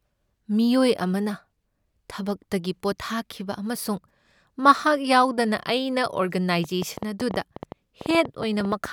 ꯃꯤꯑꯣꯏ ꯑꯃꯅ ꯊꯕꯛꯇꯒꯤ ꯄꯣꯊꯥꯈꯤꯕ ꯑꯃꯁꯨꯡ ꯃꯍꯥꯛ ꯌꯥꯎꯗꯅ ꯑꯩꯅ ꯑꯣꯔꯒꯅꯥꯏꯖꯦꯁꯟ ꯑꯗꯨꯗ ꯍꯦꯗ ꯑꯣꯏꯅ ꯃꯈꯥ